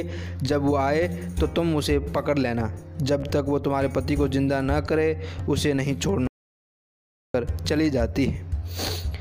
जब वो आए तो तुम उसे पकड़ लेना जब तक वो तुम्हारे पति को जिंदा न करे उसे नहीं छोड़ना कहकर चली जाती है